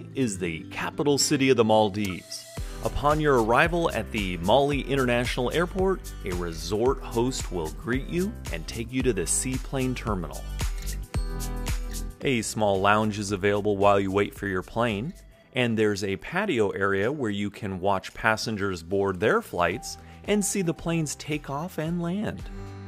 is the capital city of the Maldives. Upon your arrival at the Malé International Airport, a resort host will greet you and take you to the seaplane terminal. A small lounge is available while you wait for your plane, and there's a patio area where you can watch passengers board their flights and see the planes take off and land.